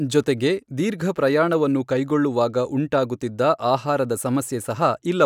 ಜೊತೆಗೆ ದೀರ್ಘಪ್ರಯಾಣವನ್ನು ಕೈಗೊಳ್ಳುವಾಗ ಉಂಟಾಗುತ್ತಿದ್ದ ಆಹಾರದ ಸಮಸ್ಯೆ ಸಹ